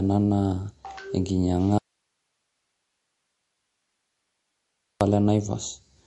ena naa enkiyiang'a le naivas